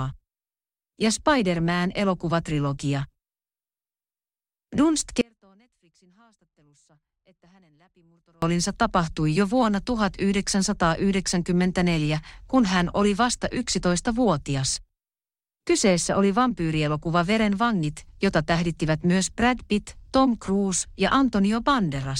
ja Spider-Man elokuvatrilogia. Dunst läpimurtoroolinsa tapahtui jo vuonna 1994, kun hän oli vasta 11-vuotias. Kyseessä oli vampyyrielokuva Veren vangit, jota tähdittivät myös Brad Pitt, Tom Cruise ja Antonio Banderas.